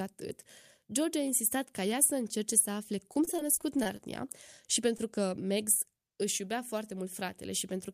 atât, George a insistat ca ea să încerce să afle cum s-a născut Narnia și pentru că Max își iubea foarte mult fratele și pentru